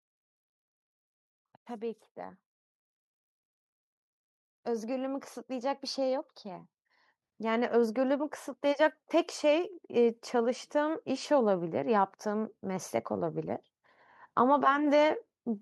Tabii ki de. Özgürlüğümü kısıtlayacak bir şey yok ki. Yani özgürlüğümü kısıtlayacak tek şey e, çalıştığım iş olabilir, yaptığım meslek olabilir. Ama ben de